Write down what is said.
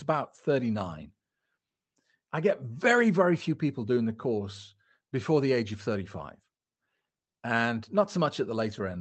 about 39. I get very, very few people doing the course before the age of 35. And not so much at the later end